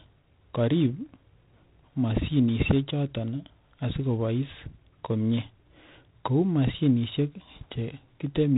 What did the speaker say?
korib moshinishek choton asi kobois komie kouu moshinishek che kitemisien